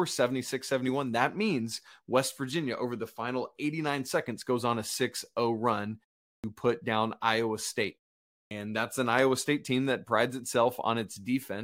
76 71. That means West Virginia, over the final 89 seconds, goes on a 6 0 run to put down Iowa State. And that's an Iowa State team that prides itself on its defense.